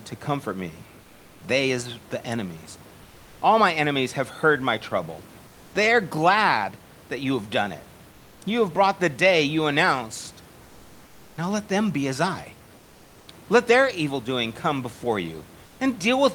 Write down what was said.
to comfort me. They is the enemies. All my enemies have heard my trouble. They are glad that you have done it. You have brought the day you announced. Now let them be as I. Let their evil doing come before you, and deal with